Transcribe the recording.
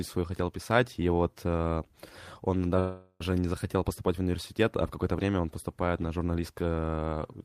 свою хотел писать, и вот э, он даже не захотел поступать в университет, а в какое-то время он поступает на журналистка,